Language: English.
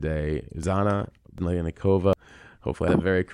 today, Zuzana Bresnikova. Hopefully, that very